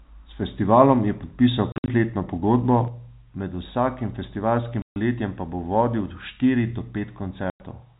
S festivalom je podpisal petletno pogodbo, med vsakim festivalskim poletjem pa bo vodil štiri do pet koncertov.